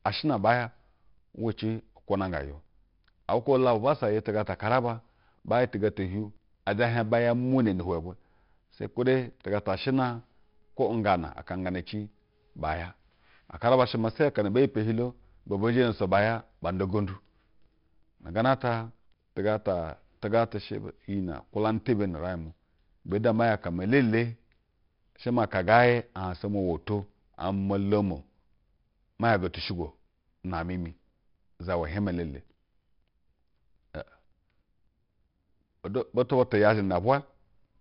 Ashɛna baa ya uwa ci ukwuna yga uywo abu kwubɛ la bubassa yɛ tɛga ta akaraba, baa yɛ tɛga to ohiu. ɛ zhɛ hiɛgg ba ya imunɛ ni ihwɛ bwɛ seyi kwo de tɛga ta ashɛna kwo ggana aka-ggana xi ba ya. Akaraba shɛ maa seyi akana bee ipi ehilo ibɛ bɛɛ zhɛ nyoso ba ya ba nda ugondu. Na gana ata tɛga ta, tɛga tɛ shɛ iyi nɛ nkwulanɛ tebiye nu-uru-g mu. Ibɛ du ama ya aka me elele. I shɛ maa aka ngaa yɛ ahansa mi owoto, amɛ mo nlomo, ma yaga ti shigwo naamɛ mi uzawa hiɛmɛ elele ɛ u althoush bụtụ bụtụ yajɛ na bwɛ